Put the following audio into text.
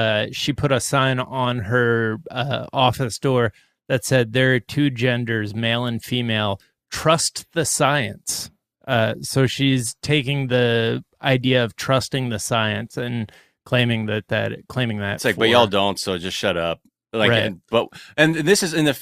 uh, she put a sign on her uh, office door that said, There are two genders, male and female. Trust the science. Uh, so she's taking the idea of trusting the science and claiming that that claiming that it's like, for, but y'all don't, so just shut up. Like, right. and, but and this is in the